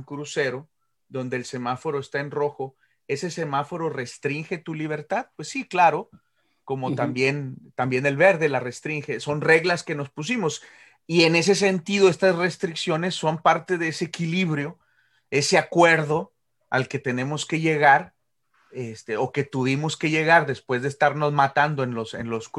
crucero donde el semáforo está en rojo, ¿ese semáforo restringe tu libertad? Pues sí, claro, como también, también el verde la restringe. Son reglas que nos pusimos. Y en ese sentido, estas restricciones son parte de ese equilibrio, ese acuerdo al que tenemos que llegar este, o que tuvimos que llegar después de estarnos matando en los, en los